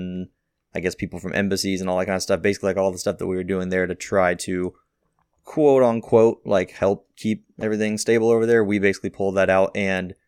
and I guess people from embassies and all that kind of stuff. Basically, like all the stuff that we were doing there to try to quote unquote like help keep everything stable over there. We basically pulled that out and